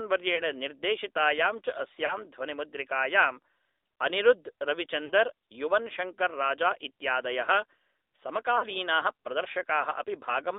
हासन्वर्येण निर्देशितायां च अस्यां ध्वनिमुद्रिकायाम् अनिरुद्ध् रविचन्दर् युवन्शङ्कर्राजा इत्यादयः समकालीनाः प्रदर्शकाः अपि भागम्